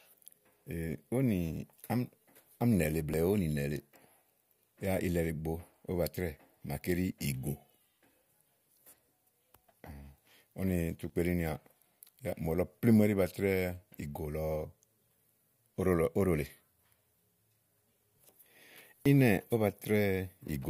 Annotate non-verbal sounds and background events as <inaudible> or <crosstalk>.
<hesitation> ówò nì, ám, ám nɛ̀ lèe blɛ̀ɛ ówò nìnɛ̀ lèe, ya ilɛ ɖìigbo ówó ba trɛ́ɛ̀ màaké ɖiìgò tu kpelinìà mò lɔ plémú ɛɖí ba trɛ́ɛ ìgò lɔ, òɖò lèe ímɛ̀ ówó ba trɛ́ɛ